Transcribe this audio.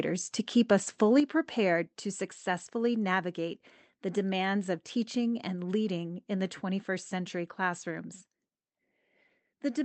to keep us fully prepared to successfully navigate the demands of teaching and leading in the 21st century classrooms. The